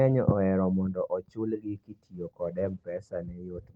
ohero mondo ochul gi kitiyo kod mpesa ne yot